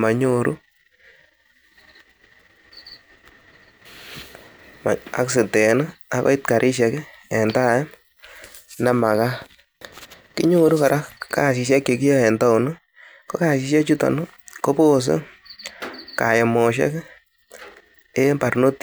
nyoru accident ak koit karishek en time nemakat. Kinyoru kora kasishek che kiyoe en taon ko kasishek chuton kobose kayemosiek en barnotik